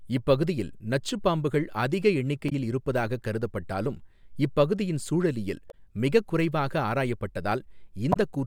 இப்பகுதியில் நச்சுப் பாம்புகள் அதிக எண்ணிக்கையில் இருப்பதாகக் கருதப்பட்டாலும் இப்பகுதியின் சூழலியல் மிகக் குறைவாக ஆராயப்பட்டதால் இந்தக்